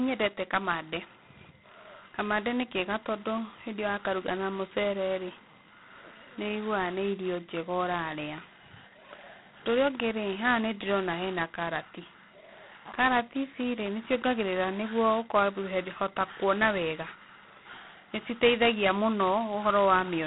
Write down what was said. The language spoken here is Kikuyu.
Nĩnyendete kamande, kamande nĩ kega mũno tondũ hĩndĩ ĩyo wakaruga na mũcere rĩ, nĩ ũiguaga nĩ irio njega ũrarĩa. Ũndũ ũrĩa ũngĩ rĩ, haha nĩ ndĩrona hena karati. Karati ici rĩ nĩ ciongagĩrĩra nĩgetha ũkahota kuona wega. Nĩ citeithagia mũno ũhoro wa